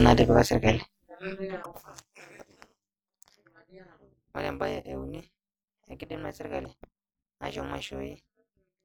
natipika sirkali ore embaye euni ekidim naaji sirkali aashom aishoi